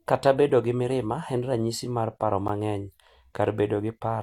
Kata bedo gi mirima en ranyisi mar paro mang’eny, kar bedo gi paro